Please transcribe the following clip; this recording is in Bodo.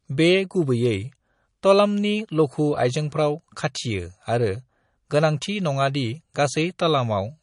बे गुबैयै तलामनि लघु आइजेंफ्राव खाथियो आरो गोनांथि नङा दि गासै तलामआव